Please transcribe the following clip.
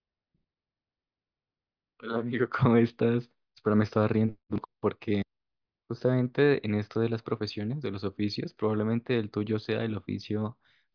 Hola amigo, ¿cómo estás? Espero me estaba riendo porque justamente en esto de las profesiones, de los oficios, probablemente el tuyo sea el oficio